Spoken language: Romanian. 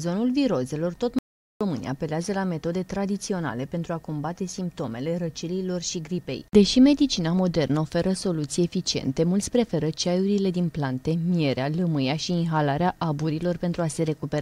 sezonul virozelor, tot mai români apelează la metode tradiționale pentru a combate simptomele răcelilor și gripei. Deși medicina modernă oferă soluții eficiente, mulți preferă ceaiurile din plante, mierea, lămâia și inhalarea aburilor pentru a se recupera